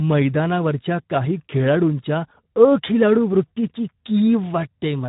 मैदानावरच्या काही खेळाडूंच्या अखिलाडूवृत्तीची कीव वाटतेय मला.